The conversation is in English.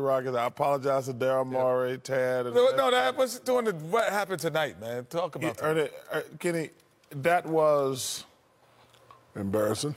Rockets. I apologize to Daryl Morey, yeah. Tad. no, no, that was doing the, what happened tonight, man. Talk about yeah, uh, Ernie, Kenny, that was embarrassing.